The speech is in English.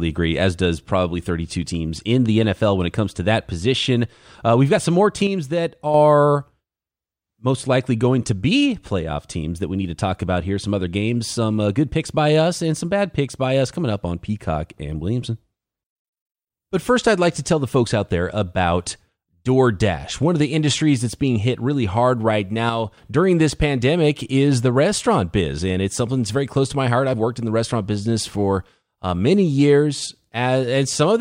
agree, as does probably 32 teams in the NFL when it comes to that position. Uh, we've got some more teams that are most likely going to be playoff teams that we need to talk about here. Some other games, some uh, good picks by us, and some bad picks by us coming up on Peacock and Williamson. But first, I'd like to tell the folks out there about DoorDash. One of the industries that's being hit really hard right now during this pandemic is the restaurant biz. And it's something that's very close to my heart. I've worked in the restaurant business for uh, many years, as, and some of